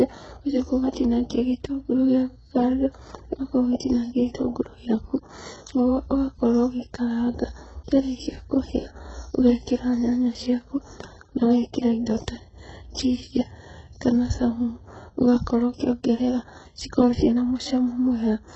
ũgacoka ũgatinangia gĩtũngũrũ gĩaku kando, ũgakorwo ũgĩtinangia gĩtũngũrũ gĩaku, ũgakorwo ũgĩkaranga. Kĩarĩkia kũhĩa, ũgekĩra nyanya ciaku na ũgekĩra indo ta ginger kana saumu ũgakorwo ũkĩongerera cikorwo ciĩ na mũcamo mwega.